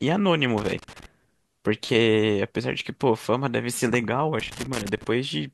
e anônimo, velho. Porque, apesar de que, pô, fama deve ser legal, acho que, mano, depois de,